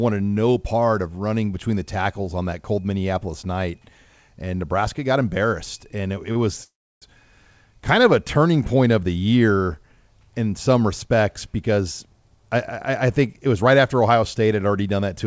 wanted no part of running between the tackles on that cold Minneapolis night. And Nebraska got embarrassed. And it, it was kind of a turning point of the year in some respects because I, I, I, think it was right after Ohio State had already done that to